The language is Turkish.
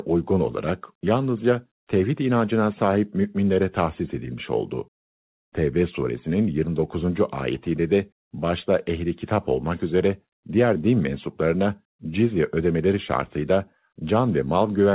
uygun olarak yalnızca tevhid inancına sahip müminlere tahsis edilmiş oldu. Tevbe suresinin 29. ayetiyle de başta ehli kitap olmak üzere diğer din mensuplarına cizye ödemeleri şartıyla can ve mal